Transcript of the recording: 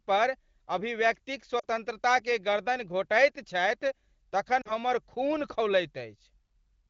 पर अभिव्यक्तिक स्वतन्त्रताके गरदनि घोंटैत छथि तखन हमर खून खौलैत अछि।